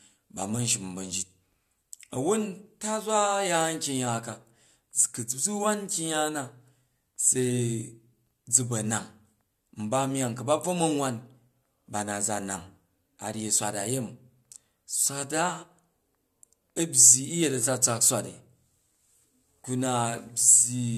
ba man shim ban jit, a̱won tazwa ya nkyimya ka, zu ku̱ zu wan kyimg ya na sezu̱ ba nang nba myang ka̱ ba bvo ma war ba̱ na za nang a̱ ryyi swat a yemi, swat da yet a̱tsatsak di ku̱ na byyi